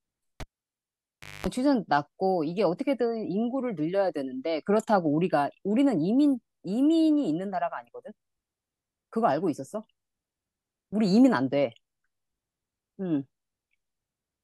출산 낮고, 이게 어떻게든 인구를 늘려야 되는데, 그렇다고 우리가, 우리는 이민, 이민이 있는 나라가 아니거든? 그거 알고 있었어? 우리 이민 안 돼. 음.